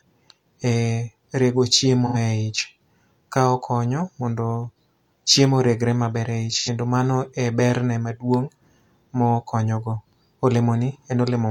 e rego chiemo e ich, ka okonyo mondo chiemo oregre maber e ich. Kendo mano e berene maduong ma okonyo go. Olemo ni en olemo